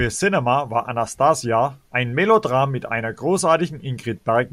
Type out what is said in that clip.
Für "Cinema" war "Anastasia" ein „Melodram mit einer großartigen Ingrid Bergman